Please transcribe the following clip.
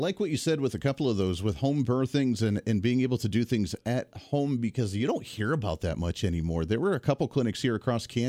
like what you said with a couple of those with home birthings and, and being able to do things at home because you don't hear about that much anymore. There were a couple clinics here across Kansas